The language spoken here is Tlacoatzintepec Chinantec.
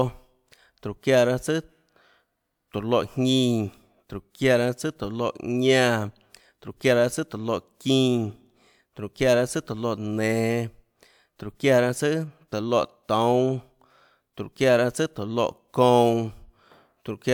tróhå çiáã tsùâ tóå loè jñínã. tróhå çiáã tsùâ tóå loè ñánã. tróhå çiáã tsùâ tóå loè çínã. tróhå çiáã tsùâ tóå loè nenå. tróhå çiáã tsùâ tóå loè toúnâ. tróhå çiáã tsùâ tóå loè kounã, tróhå